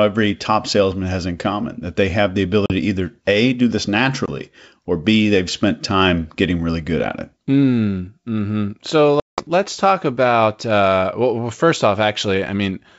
every top salesman has in common that they have the ability to either a do this naturally or b they've spent time getting really good at it mm, hmm mm-hmm. so let's talk about uh, well, first off actually i mean